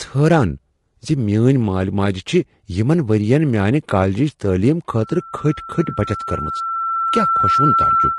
حیران ز میٲنۍ مٲلۍ ماجِہ چھ یمن ؤرین میانِہ کالجچ تعلیم خٲطرٕ کٔھٹۍ کٔھٹۍ بچت کٔرمٕژ۔ کیا خوشیوُن تعجب!